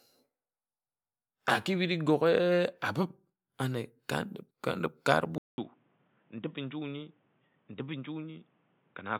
AKi biri goghe. ábib ane ka ndip ka arip-oju ndip-i-nju ńyi ndip-i-nju nyi ken